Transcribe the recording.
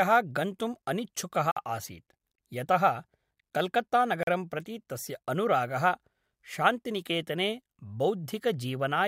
गन्तुम् अनिच्छुकः आसीत्, यतः कल्कत्ता नगरं प्रति तस्य अनुरागः, शान्तिनिकेतने बौद्धिकजीवनाय